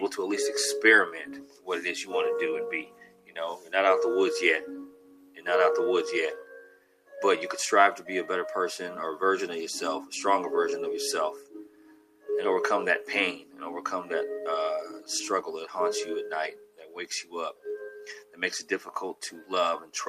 to at least experiment what it is you want to do and be. You know, you're not out the woods yet. You're not out the woods yet. But you could strive to be a better person or a version of yourself, a stronger version of yourself and overcome that pain and overcome that uh, struggle that haunts you at night, that wakes you up, that makes it difficult to love and